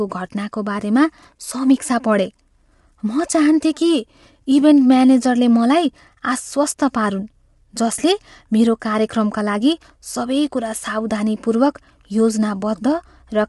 घटनाको बारेमा समीक्षा पढेँ। म चाहन्थेँ कि इभेन्ट म्यानेजरले मलाई आश्वस्त पारुन् जसले मेरो कार्यक्रमका लागि सबै कुरा सावधानीपूर्वक योजना बद्ध र